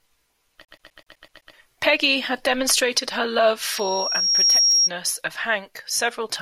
Peggy has demonstrated her love for and protectiveness of Hank several